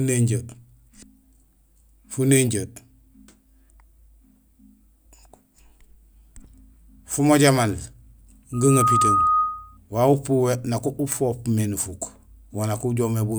fununjee, fumoja maal, gaŋepitung wawu upu uwé nak foop mé nufuk; wo nak ujoom mé,